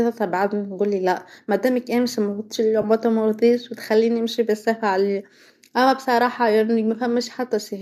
فبعد تجولى لا مدامك أمس وتخليني أمشي بزاف عليه، أنا بصراحة يعنى ما ثماش حدا صغير